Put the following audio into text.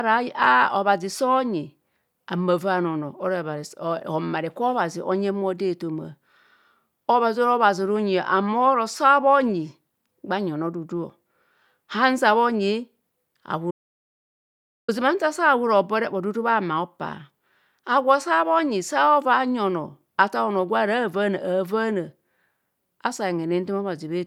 obhazi so- onyi ahumo avaana onoo ora homare kwa obhazi onyeng bha odo ethoma obhazi ora obhazi runyi oro sabhonyi va anyi onodudu o hanza bhonyi ahure ozaan nta asa ahure hobo re bhodudu bho- hama opa. Agwo sa bhonyi athaa onoo gwara avaana avaana asaa ayeng henendeme obhazi bha